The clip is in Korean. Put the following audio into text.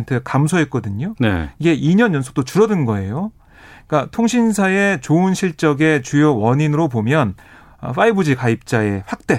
감소했거든요. 네. 이게 2년 연속 또 줄어든 거예요. 그러니까 통신사의 좋은 실적의 주요 원인으로 보면 5G 아, 가입자의 확대